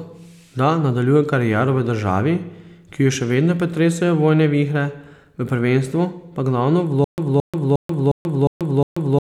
da nadaljuje kariero v državi, ki jo še vedno pretresajo vojne vihre, v prvenstvu pa glavno